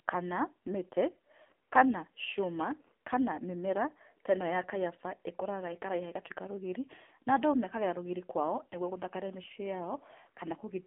kana mĩtĩ kana cuma kana mĩmera ta ĩno ya kaiyaba ĩkũraga ĩkaraiha ĩgatuĩka rũgiri. Na andũ mekagĩra rũgiri kwao nĩgetha gũthakaria mĩciĩ yao kana kũgitĩra